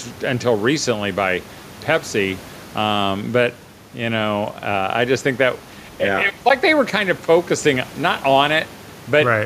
just until recently by Pepsi. Um, but you know, uh, I just think that yeah. it, it was like they were kind of focusing not on it, but right.